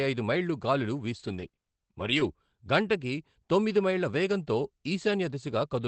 ఐదు మైళ్ళు గాలులు వీస్తుంది మరియు గంటకి తొమ్మిది మైళ్ళ వేగంతో ఈశాన్య దిశగా